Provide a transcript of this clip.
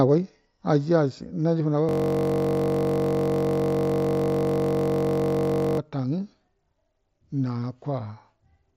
funagai naji funagai gata ngə na